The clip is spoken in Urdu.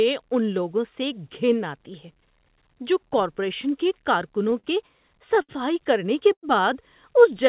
ان لوگوں سے گھن آتی ہے جو کارپوریشن کے کارکنوں کے صفائی کرنے کے بعد اس